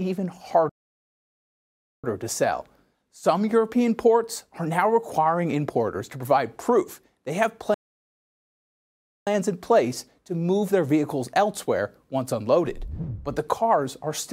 even harder to sell. Some European ports are now requiring importers to provide proof they have plans in place to move their vehicles elsewhere once unloaded. But the cars are still